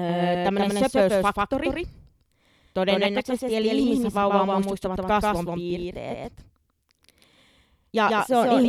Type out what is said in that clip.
tämmöinen söpöysfaktori, todennäköisesti, eli ihmisvauvaa muistuttavat kasvonpiirteet. Ja se on